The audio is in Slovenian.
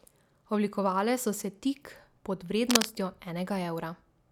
Oblikovale so se tik pod vrednostjo enega evra.